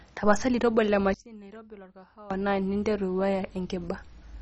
tapasali tobolo e mashini naitobir olkahawa na ninteru wyre enkiba